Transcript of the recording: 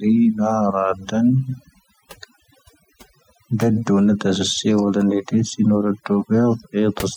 ⵏⴰⵔⴰⴰⵜⵓⵏ, ⴱⴻⴷⵓⵏⴰⵜⴻⵣⴻ ⵙⴻⵡ ⴷⴰⵏⴰⵜⴻⵣⴻ ⵏoⵔⴰⵜⵡⴰⵡⴻⵍ, ⴻⵉⵍⴷⴰⵙⵏⴷⴰ.